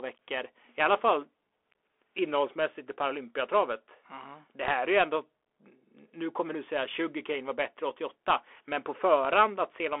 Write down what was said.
veckor, i alla fall innehållsmässigt i Paralympiatravet. Mm. Det här är ju ändå nu kommer du säga Sugarcane var bättre 88. Men på förhand att se de